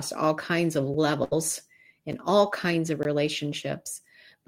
all kinds of levels in all kinds of relationships